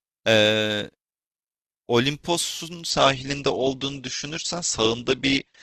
Eee Olimpos'un sahilinde olduğunu düşünürsen sağında bir